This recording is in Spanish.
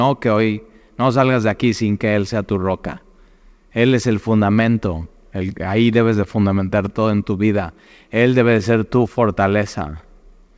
no, que hoy no salgas de aquí sin que Él sea tu roca. Él es el fundamento ahí debes de fundamentar todo en tu vida. Él debe de ser tu fortaleza.